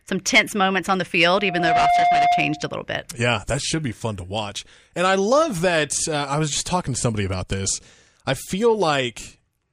some tense moments on the field, even though rosters might have changed a little bit. Yeah, that should be fun to watch. And I love that uh, I was just talking to somebody about this. I feel like